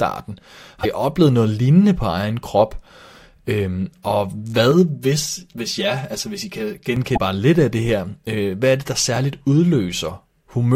starten. Har I oplevet noget lignende på egen krop? Øhm, og hvad hvis, hvis ja, altså hvis I kan genkende bare lidt af det her, øh, hvad er det, der særligt udløser